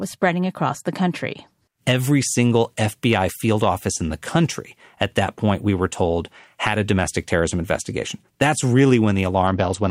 was spreading across the country. Every single FBI field office in the country at that point, we were told, had a domestic terrorism investigation. That's really when the alarm bells went